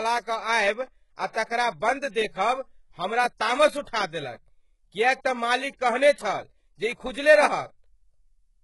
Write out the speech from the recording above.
चला कऽ आयब आ तकरा बन्द देखब हमरा तामस उठा देलक किएक तँ मालिक कहने छल जे ई खुजले रहत।